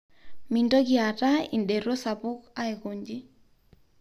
Mintoki aata ldero sapuk aikonyi